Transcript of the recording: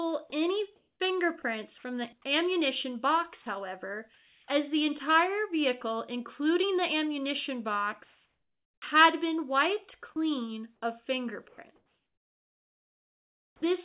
pull any fingerprints from the ammunition box, however, as the entire vehicle, including the ammunition box, had been wiped clean of fingerprints. This